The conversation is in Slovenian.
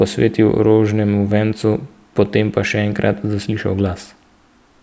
posvetil rožnemu vencu, potem pa še enkrat zaslišal glas.